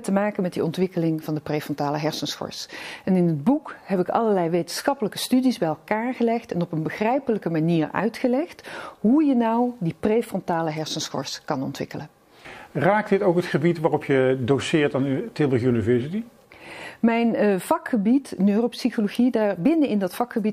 te maken met die ontwikkeling van de prefrontale hersenschors. En in het boek heb ik allerlei wetenschappelijke studies bij elkaar gelegd en op een begrijpelijke manier uitgelegd hoe je nou die prefrontale hersenschors kan ontwikkelen. Raakt dit ook het gebied waarop je doseert aan Tilburg University? Mijn eh, vakgebied, neuropsychologie, daar binnen in dat vakgebied